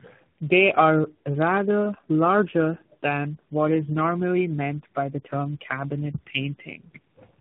They are rather larger than what is normally meant by the term cabinet painting.